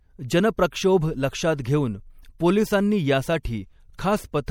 जनप्रक्षोभ लक्षात घेऊन पोलिसांनी यासाठी खास पथक